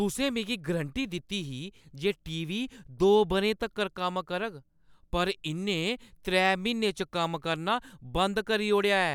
तुसैं मिगी गरंटी दित्ती ही जे टी. वी. दो बʼरें तक्कर कम्म करग पर इʼन्नै त्रै म्हीनें च कम्म करना बंद करी ओड़ेआ